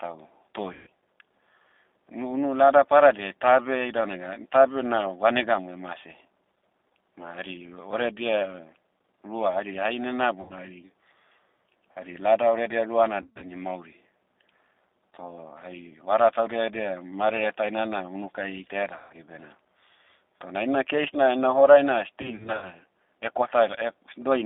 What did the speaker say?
tatau, toi. Unu- unu lada padadiai ta beh idau nega- ta beh na vanega mo emase. Ma hari oredia, rua hari hahinena bona hari- hari lada oredia rua na doini mauri. Toh hari vada taudia edia marere taina na unukai eitaia davari bena, toh na ina case na ina horai na still na, kota- eh- doini